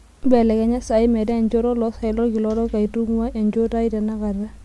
mbelekenya esaa ai metaa enchoto oloosaen olkilorok aitung'ua enchoto ai tenakata